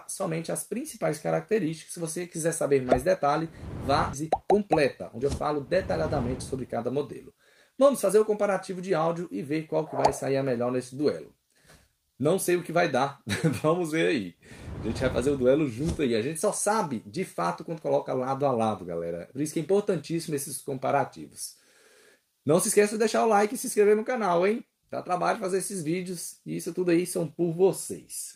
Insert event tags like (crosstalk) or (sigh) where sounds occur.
somente as principais características. Se você quiser saber mais detalhe, vá análise completa, onde eu falo detalhadamente sobre cada modelo. Vamos fazer o comparativo de áudio e ver qual que vai sair a melhor nesse duelo. Não sei o que vai dar, (laughs) vamos ver aí. A gente vai fazer o duelo junto aí. A gente só sabe, de fato, quando coloca lado a lado, galera. Por isso que é importantíssimo esses comparativos. Não se esqueça de deixar o like e se inscrever no canal, hein? Dá trabalho fazer esses vídeos e isso tudo aí são por vocês.